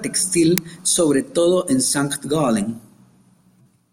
textil, sobre todo en Sankt Gallen.